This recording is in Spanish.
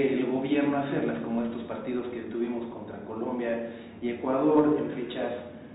el gobierno hacerlas, como estos partidos que tuvimos contra Colombia y Ecuador en fechas